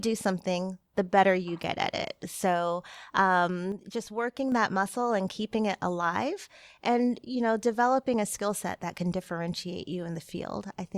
do something, the better you get at it. So, um, just working that muscle and keeping it alive and, you know, developing a skill set that can differentiate you in the field. I